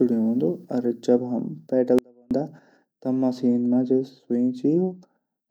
जुंड्यू हूंदू। जब. हम पैडल दबांदा। तब मसीन मा सुई